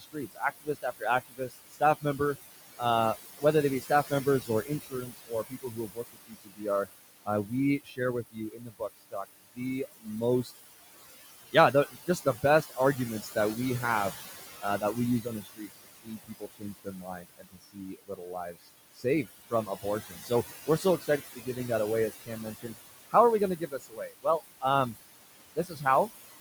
streets, activist after activist, staff member. Uh, whether they be staff members or interns or people who have worked with CCBR, uh, we share with you in the book Stuck the most, yeah, the, just the best arguments that we have uh, that we use on the streets to see people change their mind and to see little lives saved from abortion. So we're so excited to be giving that away, as Cam mentioned. How are we going to give this away? Well, um, this is how.